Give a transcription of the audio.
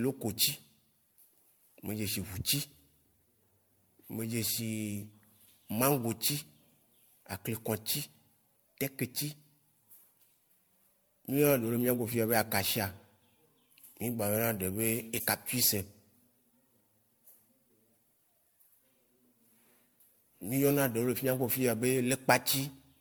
ɖo ko tsi, medzeshi ʋu tsi, medzeshi mãŋgu tsi, aklikɔ tsi, tek tsi, nua ye mía gbɔ le fia mí yɔna be akashia, mí gba yɔna ɖe be ekaptuse, mí yɔna eɖe le fia mía gbɔ fia be lekpa tsi,